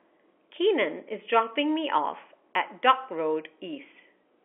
Keenan is dropping me off at Dock Road East